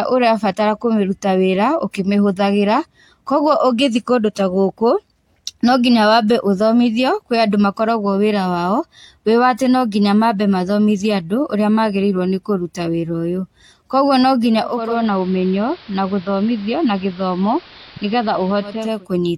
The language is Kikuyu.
ũrabatara kũruta wĩra ũkĩmĩhũthagĩra, koguo ũngĩthiĩ kũndũ ta gũkũ, nonginya wambe ũthomithio kwĩ andũ makoragwo wĩra wao, wĩ wa atĩ nonginya mambe mathomithie andũ, ũrĩa magĩrĩirwo nĩ kũruta wĩra ũyũ. Koguo no nginya ũkorwo na ũmenyo, na gũthomithio na gĩthomo, nĩgetha ũhote kũnyita